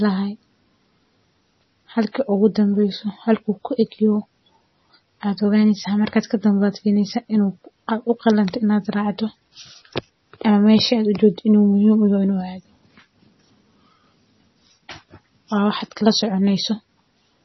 halka u usocdo halka u kuistagayo hadaa gari qalad soracde waa mesha kala soconeyso